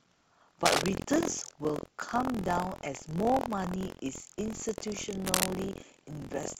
but returns will come down as more money is institutionally invested